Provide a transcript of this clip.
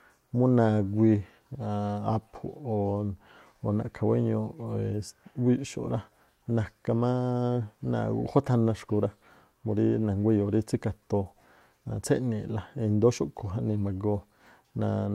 mu naguii aphu na̱ꞌkha̱ wéñuuꞌ wíꞌxo̱ꞌ rá, na̱ka má náa̱ guꞌjuá thana xkui̱ rá, murí na̱nguá e̱yo̱o̱ rí tsíka̱to, tséꞌni̱i̱ꞌla e̱ndóó xúꞌkhu̱ jaꞌnii ma̱goo naꞌni